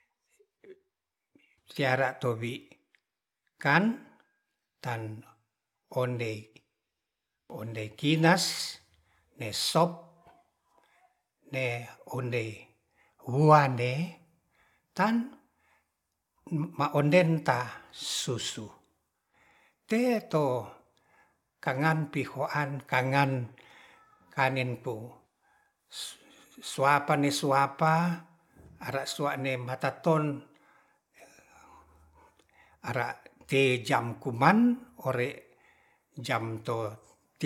siara towi kan tan ondei, ondei kinas ne sop ne ondei wuande tan ma onden ta susu te'to karngan pi hoan kangan kanen ko suapan ne suapa ara suane matarton ara ti jam kuman ore jam to